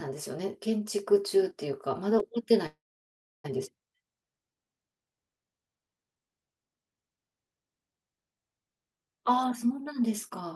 なんですよね。建築中っていうか、まだ終わってないんです。ああ、そうなんですか。